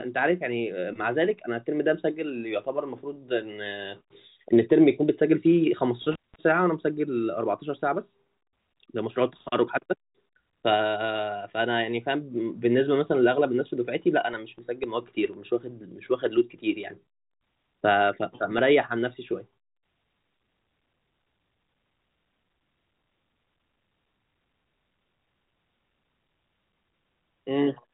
انت عارف يعني مع ذلك انا الترم ده مسجل يعتبر المفروض ان ان الترم يكون بتسجل فيه 15 ساعه وانا مسجل 14 ساعه بس ده مشروع التخرج حتى ف... فانا يعني فاهم بالنسبه مثلا لاغلب الناس في دفعتي لا انا مش مسجل مواد كتير ومش واخد مش واخد لود كتير يعني ف... ف... فمريح عن نفسي شويه امم